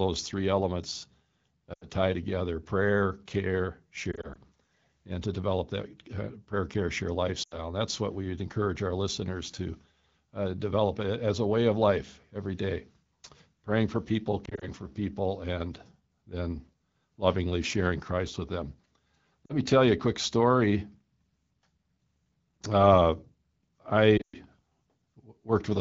those three elements tie together prayer, care, share, and to develop that uh, prayer, care, share lifestyle. And that's what we would encourage our listeners to uh, develop as a way of life every day praying for people, caring for people, and then lovingly sharing Christ with them. Let me tell you a quick story. Uh, I worked with the